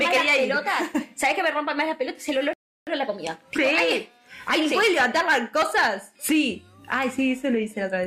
más las pelotas? ¿Sabes que me rompen más las pelotas? el olor de la comida. Sí. Ay, ¿puedes levantar las cosas? Sí. Ay, sí, eso lo hice la otra